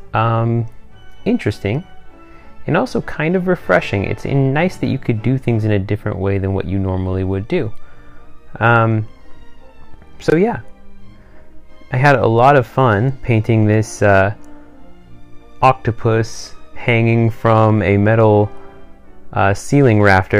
um, interesting and also kind of refreshing. It's nice that you could do things in a different way than what you normally would do. Um, so yeah, I had a lot of fun painting this uh, octopus hanging from a metal uh, ceiling rafter.